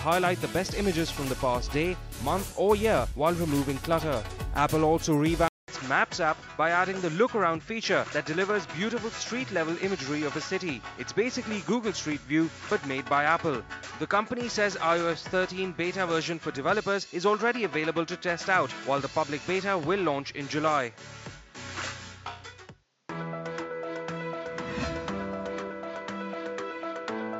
highlight the best images from the past day, month or year while removing clutter. Apple also revamped its Maps app by adding the Look Around feature that delivers beautiful street-level imagery of a city. It's basically Google Street View, but made by Apple. The company says iOS 13 beta version for developers is already available to test out, while the public beta will launch in July.